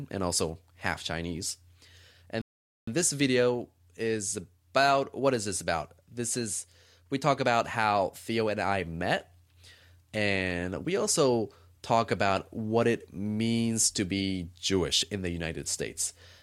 and also half Chinese. And this video is about what is this about? This is we talk about how Theo and I met, and we also talk about what it means to be Jewish in the United States.